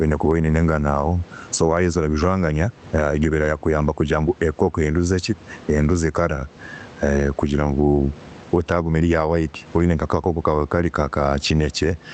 oyine kuba oyine nengano, so byo birakuyamba kugira ngu enkoko enuze ki, enuze colour colour, kugira ngu etaguma eri ya white kugira ngu waaba oyine akakoko kaawe kari nka ka kinekye,